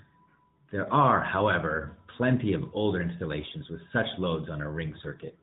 There are however plenty of older installations with such loads on a ring circuit.